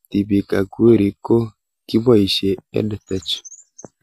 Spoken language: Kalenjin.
tipik ak werik ko kipoishe EdTech